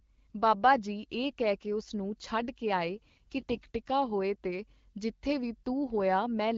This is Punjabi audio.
ਬਾਬਾ ਜੀ ਇਹ ਕਹਿ ਕੇ ਉਸ ਨੂੰ ਛੱਡ ਕੇ ਆਏ ਕੀ ਟਿਕਟਿਕਾ ਹੋਏ ਤੇ ਜਿੱਥੇ ਵੀ ਤੂੰ ਹੋਇਆ ਮੈਂ